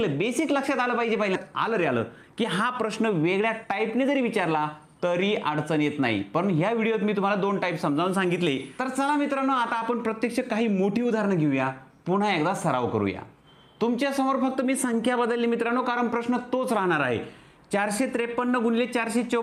दिलं बेसिक लक्षात आलं पाहिजे पहिल्यांदा आलं रे आलं की हा प्रश्न वेगळ्या टाईपने जरी विचारला तरी अडचण येत नाही पण ह्या व्हिडिओत मी तुम्हाला दोन टाईप समजावून सांगितले तर चला मित्रांनो आता आपण प्रत्यक्ष काही मोठी उदाहरणं घेऊया पुन्हा एकदा सराव करूया तुमच्यासमोर फक्त मी संख्या बदलली मित्रांनो कारण प्रश्न तोच राहणार आहे चारशे त्रेपन्न गुणले चारशे